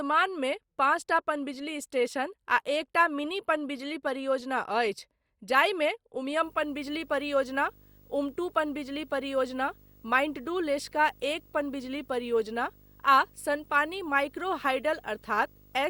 वर्तमानमे, पाँचटा पनबिजली स्टेशन आ एकटा मिनी पनबिजली परियोजना अछि, जाहिमे उमियम पनबिजली परियोजना, उमटू पनबिजली परियोजना, माइंट्डू लेशका एक पनबिजली परियोजना आ सनपानी माइक्रो हाइडल अर्थात